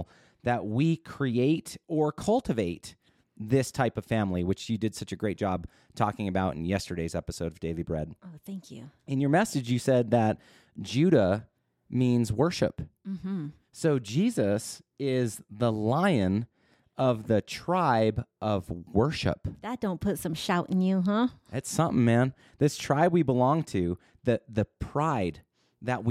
that we create or cultivate this type of family, which you did such a great job talking about in yesterday's episode of Daily Bread. Oh, thank you. In your message, you said that Judah means worship. Mm-hmm. So Jesus is the lion of the tribe of worship. That don't put some shout in you, huh? That's something, man. This tribe we belong to, the the pride that